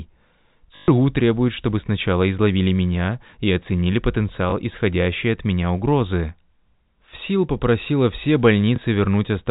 ЦРУ требует, чтобы сначала изловили меня и оценили потенциал исходящей от меня угрозы. В сил попросила все больницы вернуть